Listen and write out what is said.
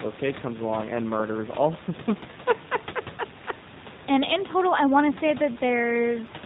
Cage comes along and murders all of them. and in total, I want to say that there's